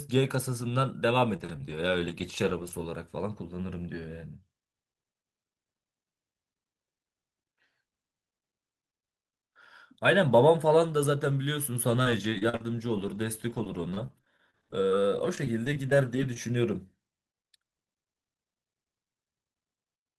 G kasasından devam ederim diyor. Ya öyle geçiş arabası olarak falan kullanırım diyor yani. Aynen babam falan da zaten biliyorsun sanayici yardımcı olur, destek olur ona. Ee, o şekilde gider diye düşünüyorum.